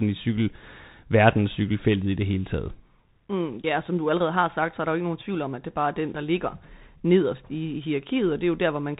sådan i cykel, verdens cykelfeltet i det hele taget. Mm, ja, som du allerede har sagt, så er der jo ikke nogen tvivl om, at det bare er den, der ligger nederst i hierarkiet, og det er jo der, hvor man